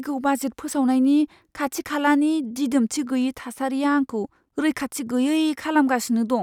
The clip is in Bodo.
फैगौ बाजेट फोसावनायनि खाथि खालानि दिदोमथि गैयै थासारिआ आंखौ रैखाथि गैयै खालामगासिनो दं।